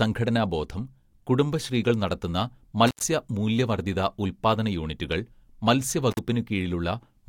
സംഘാടനബോധം, കുടുംബശ്രീകൾ നടത്തുന്ന മത്സ്യമൂല്യവർധിത ഉൽപാദന യൂണിറ്റുകൾ, മത്സ്യവകുപ്പിന് കീഴിലുള്ള